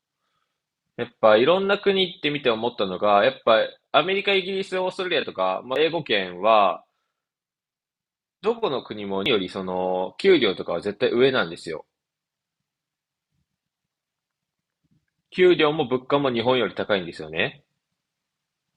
やっぱいろんな国行ってみて思ったのが、やっぱアメリカ、イギリス、オーストラリアとか、ま英語圏は、どこの国もよりその給料とかは絶対上なんですよ。給料も物価も日本より高いんですよね。